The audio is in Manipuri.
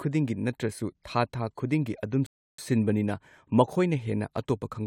ꯈꯨꯗꯤꯡꯒꯤ ꯅꯠꯇ꯭ꯔꯁꯨ ꯊꯥ ꯊꯥ ꯈꯨꯗꯤꯡꯒꯤ ꯑꯗꯨꯝ ꯁꯤꯟꯕꯅꯤꯅ ꯃꯈꯣꯏꯅ ꯍꯦꯟꯅ ꯑꯇꯣꯞꯄ